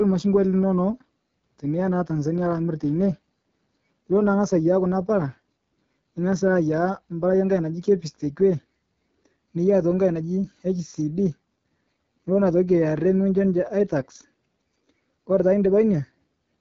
lmashungwa linono tiniya naa Tanzania alo amir teine, ilo naa ang'as aiyaea kuna paala iing'as alo aiyaea mpalai enkae naji KEBS tekewe niyaia aitoki nkae naji HCD,nulo aitoki KRA mikinchoo ninche aitax ,kore taa indipa inia